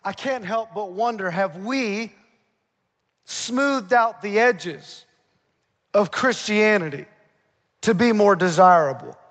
I can't help but wonder have we smoothed out the edges of Christianity to be more desirable?